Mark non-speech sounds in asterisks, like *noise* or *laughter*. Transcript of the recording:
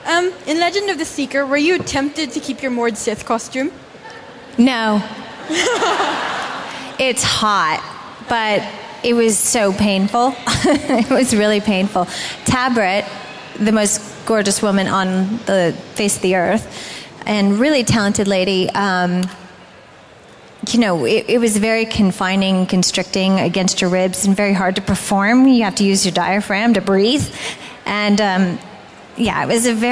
Um, in Legend of the Seeker, were you tempted to keep your Mord Sith costume? No. *laughs* it's hot, but it was so painful. *laughs* it was really painful. Tabrett, the most gorgeous woman on the face of the earth, and really talented lady. Um, you know, it, it, was very confining, constricting against your ribs, and very hard to perform. You have to use your diaphragm to breathe, and um, yeah, it was a very